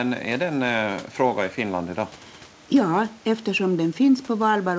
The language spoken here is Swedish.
är det en eh, fråga i Finland idag? Ja, eftersom den finns på